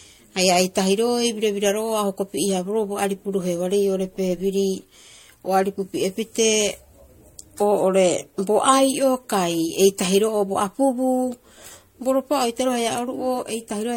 Haia eitahiro'oo ei birabiraro'oo a o hokopi'e- haaboroo bo aripu roheoarei oo'ore family, o aripupi'e pitee oo'ore bo ai'o kai eitahiro'oo, bo apubuu. Bo ropa'oo ii tahiroo haia oru'oo eitahiro'oo